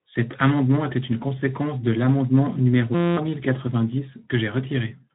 Cet amendement était une conséquence de l’amendement numéro mille quatre-vingt-dix, que j’ai retiré.